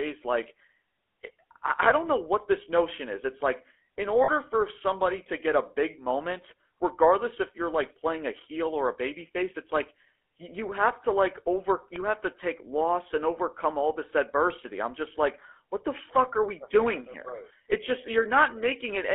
Like, I don't know what this notion is. It's like, in order for somebody to get a big moment, regardless if you're like playing a heel or a baby face, it's like you have to like over you have to take loss and overcome all this adversity i'm just like what the fuck are we doing here it's just you're not making it